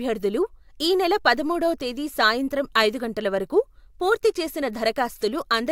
అభ్యర్థులు, ఈనెల పదమూడవ తేదీ సాయంత్రం ఐదు గంటల వరకు, పూర్తి చేసిన దరఖాస్తులు